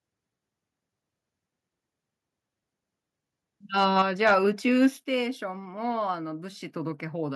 ああ、じゃあ宇宙ステーションも、あの、物資届け放